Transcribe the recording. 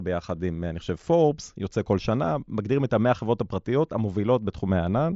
ביחד עם, אה, אני חושב, פורבס, יוצא כל שנה, מגדירים את המאה החברות הפרטיות המובילות בתחומי הענן.